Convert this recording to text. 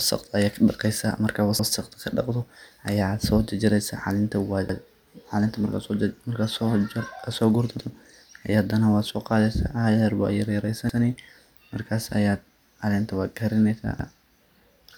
wasaqa ayad kadaqeysa, marka wasaqa kadaqdo ayad sojarjersa calenta marka ad sogurto ayad hada nah soqadeysa waa yar yaresani, markas calenta wad karineysa